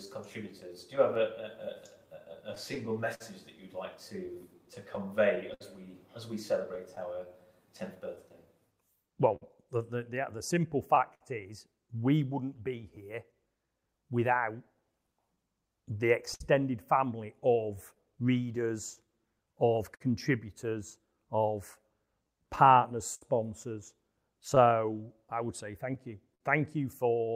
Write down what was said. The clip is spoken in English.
contributors, do you have a, a, a, single message that you'd like to, to convey as we, as we celebrate our 10th birthday? Well, the, the, the, the simple fact is we wouldn't be here without the extended family of readers, of contributors, of partners, sponsors. So I would say thank you. Thank you for